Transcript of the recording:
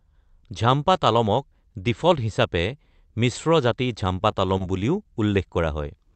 ঝাম্পা তালমক ডিফল্ট হিচাপে মিশ্ৰ-জাতি ঝাম্পা তালম বুলিও উল্লেখ কৰা হয়।